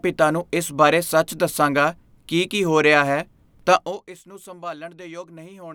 ਪਿਤਾ ਨੂੰ ਇਸ ਬਾਰੇ ਸੱਚ ਦੱਸਾਂਗਾ ਕੀ ਕੀ ਹੋ ਰਿਹਾ ਹੈ, ਤਾਂ ਉਹ ਇਸ ਨੂੰ ਸੰਭਾਲਣ ਦੇ ਯੋਗ ਨਹੀਂ